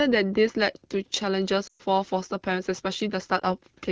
that this led to challenges for foster parents especially the start of